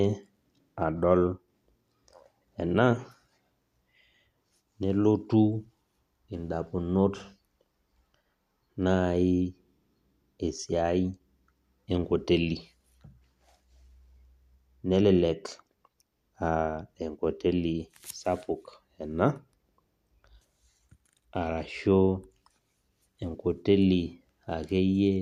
adol ena, nelotu indamunot nai esiai enkoteli. Nelelek ah enkoteli sapuk ena, arashu enkoteli akeyie